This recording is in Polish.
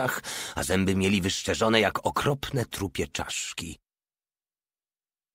a zęby mieli wyszczerzone jak okropne trupie czaszki.